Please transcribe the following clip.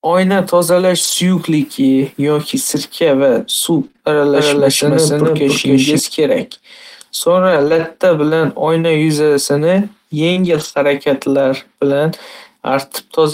Oyna tozalash suyuqligi yoki sirka va suv aralashmasini purkashingiz kerak. So'ngra latta bilan oyna yuzasini yengil harakatlar bilan artib